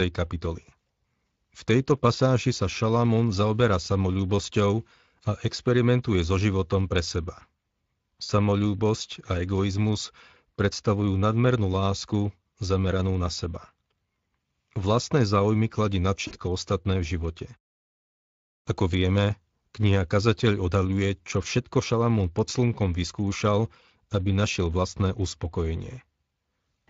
kapitoly. V tejto pasáži sa Šalamón zaoberá samolúbosťou a experimentuje so životom pre seba. Samolúbosť a egoizmus predstavujú nadmernú lásku zameranú na seba. Vlastné záujmy kladí nad všetko ostatné v živote. Ako vieme, kniha Kazateľ odhaluje, čo všetko Šalamún pod slnkom vyskúšal – aby našiel vlastné uspokojenie.